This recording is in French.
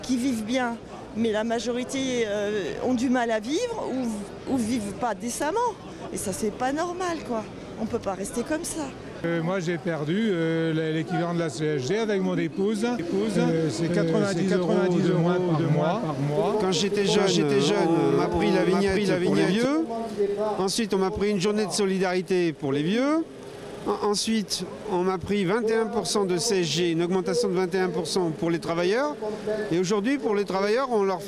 qui vivent bien. Mais la majorité ont du mal à vivre ou, ou vivent pas décemment. Et ça, c'est pas normal, quoi. On peut pas rester comme ça. moi, j'ai perdu l'équivalent de la CSG avec mon épouse. Euh, c'est 90 euros de moins par mois. Quand j'étais jeune, euh, on m'a pris la vignette pour les vieux. Ensuite, on m'a pris une journée de solidarité pour les vieux. Ensuite, on m'a pris 21% de CSG, une augmentation de 21% pour les travailleurs. Et aujourd'hui, pour les travailleurs, on leur